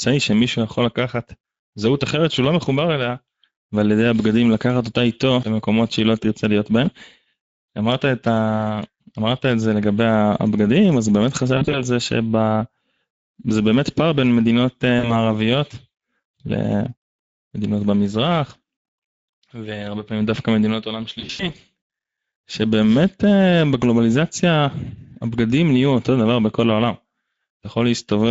אמצעי שמישהו יכול לקחת זהות אחרת שהוא לא מחובר אליה, ועל ידי הבגדים לקחת אותה איתו למקומות שהיא לא תרצה להיות בהם. אמרת את ה... אמרת את זה לגבי הבגדים, אז באמת חשבתי על זה שזה באמת פער בין מדינות אה, מערביות למדינות במזרח, והרבה פעמים דווקא מדינות עולם שלישי, שבאמת אה, בגלובליזציה הבגדים נהיו אותו דבר בכל העולם. אתה יכול להסתובב